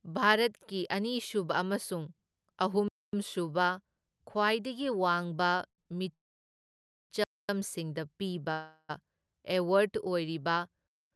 ꯚꯥꯔꯠꯀꯤ ꯑꯅꯤꯁꯨꯕ ꯑꯃꯁꯨꯡ ꯑꯍꯨꯝꯁꯨꯕ ꯈ꯭ꯋꯥꯏꯗꯒꯤ ꯋꯥꯡꯕ ꯃꯤꯆꯝꯁꯤꯡꯗ ꯄꯤꯕ ꯑꯦꯋꯥꯔꯗ ꯑꯣꯏꯔꯤꯕ